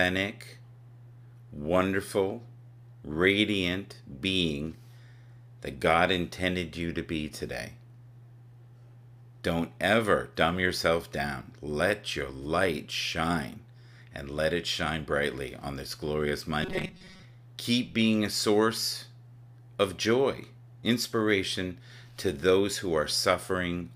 authentic, wonderful, radiant being that God intended you to be today. Don't ever dumb yourself down. Let your light shine and let it shine brightly on this glorious Monday. Keep being a source of joy, inspiration to those who are suffering